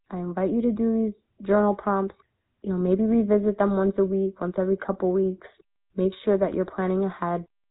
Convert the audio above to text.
I invite you to do these journal prompts. You know, maybe revisit them once a week, once every couple weeks. Make sure that you're planning ahead.